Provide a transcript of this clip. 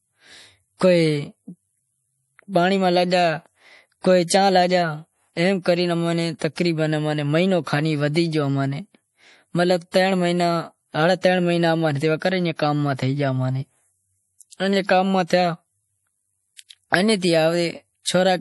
ماتھے لاگیا تو ایئں کری مہینو کھن ودھی گیوں ماں نیں مطلب ترن مہینڑا ہاڈہا ترن مہینڑا کام ماتھے گیا کام تھا انہیں آوے سورا